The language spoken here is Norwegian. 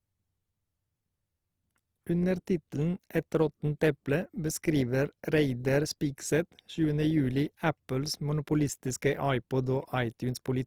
Under tittelen «Et råttent eple» beskriver Reidar Spigseth 7. juli Apples monopolistiske iPod- og iTunes-politikk.